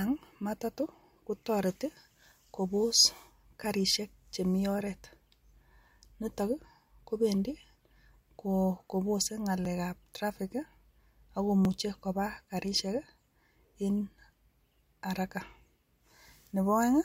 matato kotoreti kobos karishek chemii oret, nitok kii kobendii kobose ngalek ab traffic ak komuche koba karishe kii en haraka .Nebo oeng